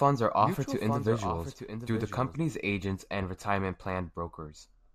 Mutual funds are offered to individuals through the company's agents and Retirement Plans brokers.